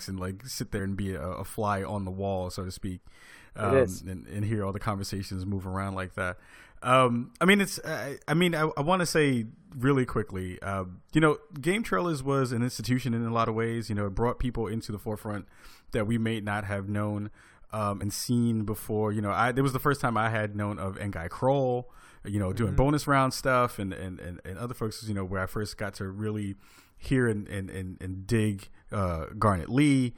and like sit there and be a, a fly on the wall, so to speak. Um, and, and hear all the conversations move around like that. Um, I mean, it's. I, I mean, I, I want to say really quickly, uh, you know, game trailers was an institution in a lot of ways. You know, it brought people into the forefront that we may not have known um, and seen before. You know, I it was the first time I had known of N'Gai Croal. You know, doing mm-hmm. bonus round stuff and, and, and, and other folks. You know, where I first got to really hear and and and, and dig uh, Garnet Lee